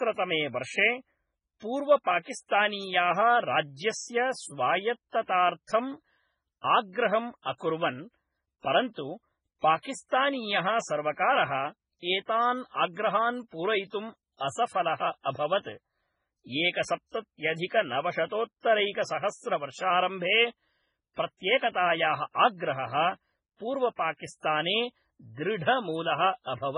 वर्षे, पूर्वपाकिस्तानीयाः राज्यस्य स्वायत्ततार्थम् आग्रहम् अकुर्वन्, परन्तु पाकिस्तानीयः सर्वकारः एतान् आग्रहान् पूरयितुं असफलः अभवत्, एकसप्तत्यधिकनवशतोत्तरैकसहस्रवर्षारम्भे, प्रत्येकतायाः आग्रहः पूर्वपाकिस्ताने दृढमूलः अभवत्।